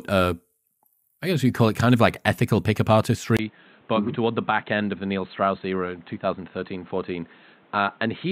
a I guess we call it kind of like ethical pickup artistry, but mm-hmm. toward the back end of the Neil Strauss era in 2013 14. Uh, and he